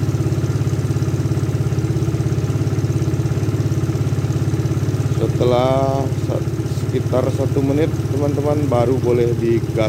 setelah sekitar satu menit teman-teman baru boleh digas